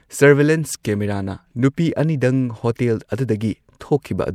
surveillance ꯀꯦꯃꯦꯔꯥꯅ ꯅꯨꯄꯤ ꯑꯅꯤꯗꯪ ꯍꯣꯇꯦꯜ ꯑꯗꯨꯗꯒꯤ ꯊꯣꯛꯈꯤꯕ